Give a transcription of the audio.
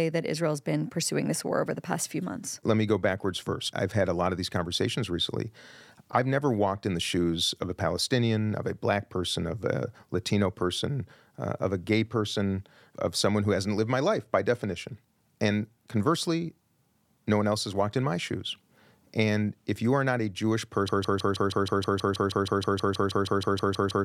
that Israel's been pursuing this war over the past few months. Let me go backwards first. I've had a lot of these conversations recently. I've never walked in the shoes of a Palestinian, of a black person, of a Latino person, uh, of a gay person, of someone who hasn't lived my life by definition. And conversely, no one else has walked in my shoes. And if you are not a Jewish person